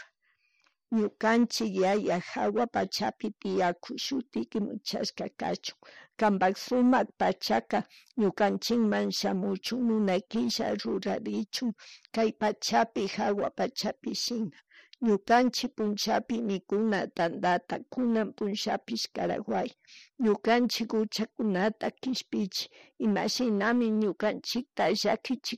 Ñukanchin yaya jawapachapi tiyakun shutiki muchash kachuk kambak sumak pachaka ñukanchikama shamuchun munay killa rurarichun kay pachapi jawa pachapi shina, ñukanchik punllanpi mikuna tandta kunan punllapish karaway ñukanchik juchakunata kishpichi, imashinami ñukanchita